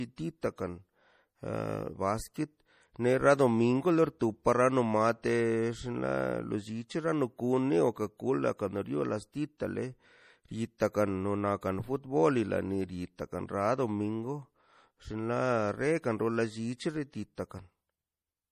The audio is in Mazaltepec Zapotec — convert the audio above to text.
takan a basket nero domingu tuprano mate xnaꞌ lollichi lo rano kune koka kola kriola stik kale ita kan no na kan futbole na riti kan naa domingu xnaꞌ rekan rol lallichi rakatan